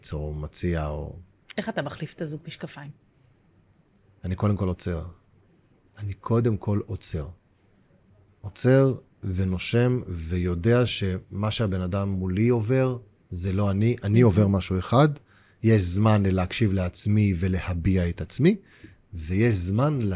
או מציע או... איך אתה מחליף את הזוג משקפיים? אני קודם כל עוצר. אני קודם כל עוצר. עוצר ונושם ויודע שמה שהבן אדם מולי עובר, זה לא אני, אני mm-hmm. עובר משהו אחד, יש זמן להקשיב לעצמי ולהביע את עצמי, ויש זמן